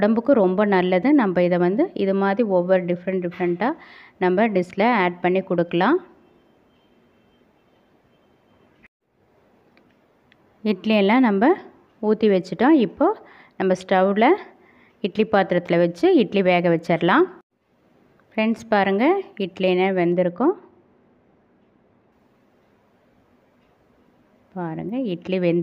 உடம்புக்கு ரொம்ப நல்லது நம்ம இதை வந்து இது மாதிரி ஒவ்வொரு டிஃப்ரெண்ட் டிஃப்ரெண்ட்டாக நம்ம டிஷ்ஷில் ஆட் பண்ணி கொடுக்கலாம் இட்லியெல்லாம் நம்ம ஊற்றி வச்சுட்டோம் இப்போது நம்ம ஸ்டவ்வில் இட்லி பாத்திரத்தில் வச்சு இட்லி வேக வச்சிடலாம் ஃப்ரெண்ட்ஸ் பாருங்கள் இட்லினே வெந்திருக்கும் பாருங்கள் இட்லி